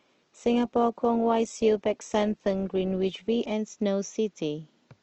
Singapore Kwong Wai Siew Peck San Theng Greenwich V and Snow City